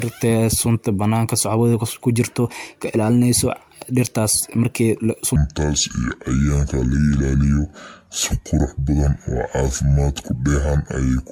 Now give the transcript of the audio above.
gaarto, waxaana koritaankeeda lagu guuleystaa marka la siiyo daryeel joogto ah sida